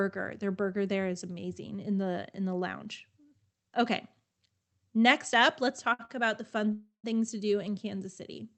burger. Their burger there is amazing in the in the lounge. Okay. Next up, let's talk about the fun things to do in Kansas City.